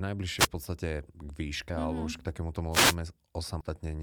je najbližšie v podstate k výške mm. alebo už k takému tomu osame, osamostatneniu